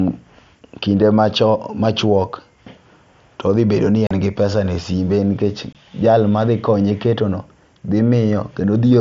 kinde macho machuok to dhi bedo ni en gi pesa no e simbe nikech , jal madhi konye keto no dhi miyo kendo dhi